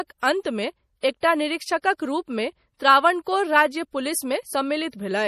अन्तमे एकटा निरीक्षकक रूपमे त्रावणकोर राज्य पुलिसमे सम्मिलित भेलथि।